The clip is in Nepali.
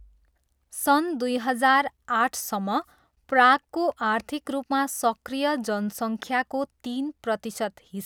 सन् दुई हजार आठसम्म, प्रागको आर्थिक रूपमा सक्रिय जनसङ्ख्याको तिन प्रतिशत